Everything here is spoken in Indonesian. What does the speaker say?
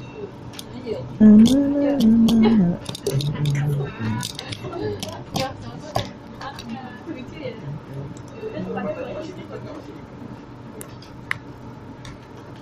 mm.